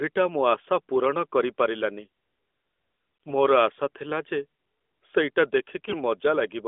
ମୁଭିଟା ମୋ' ଆଶା ପୂରଣ କରିପାରିଲାନି । ମୋର ଆଶା ଥିଲା ଯେ ସେଇଟା ଦେଖିକି ମଜା ଲାଗିବ